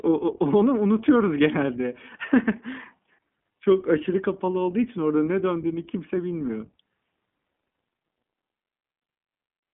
o, o- onu unutuyoruz genelde. Çok aşırı kapalı olduğu için orada ne döndüğünü kimse bilmiyor.